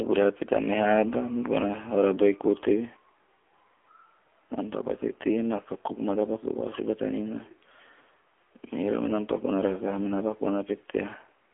vurahe pete a meha aba mibona vahara beiko teve, nam pa patte tei o kakukaku matapak to vasusu bata ninam, merau mena pa kona rakaha, mena pa kona pete